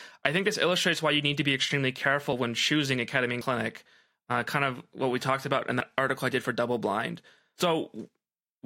I think this illustrates why you need to be extremely careful when choosing a ketamine clinic. Uh, kind of what we talked about in that article I did for Double Blind. So